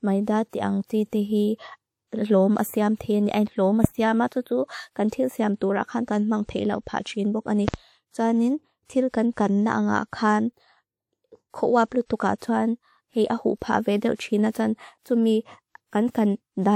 maidaa tii ang tii tii hi, lom a siam teni, ang lom a siam a tutu, kan til siam dura kan kan mang peilau pa txin bukani. Tuan nin, til kan kan naa nga kan, kokwa plutuka tuan, hei ahupa vedel txina tan, tun mi kan kan daan